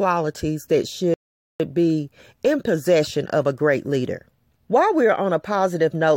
qualities that should be in possession of a great leader. While we're on a positive note,